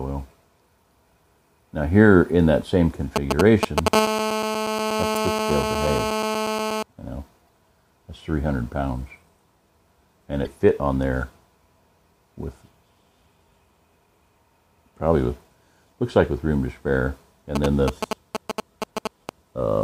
soil. Now here in that same configuration, that's six bales of hay. You know, that's 300 pounds, and fit on there with probably with looks like with room to spare, and then the um,